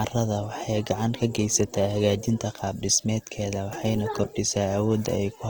carrada waxay gacan ka geysataa hagaajinta qaab-dhismeedkeeda waxayna kordhisaa awoodda ay ku